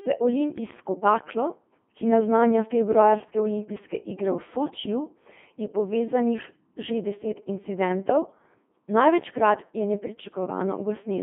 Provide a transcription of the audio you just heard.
Z olimpijsko baklo, ki naznanja februarske olimpijske igre v Sočiju, je povezanih že deset incidentov, največkrat je nepričakovano ugasnila.